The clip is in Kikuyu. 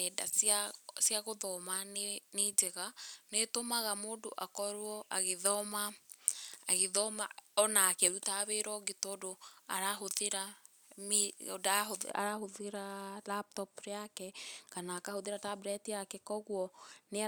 nenda cia gũthoma, nĩ njega, nĩ ĩtũmaga mũndũ akorwo agĩthoma, agĩthoma ona akĩrutaga wĩra ũngĩ tondũ arahũthĩra, arahũthĩra Laptop yake, kana akahũthĩra Tablet yake koguo nĩ